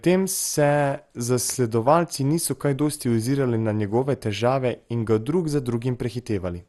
tem se zasledovalci niso kaj dosti ozirali na njegove težave in ga drug za drugim prehitevali.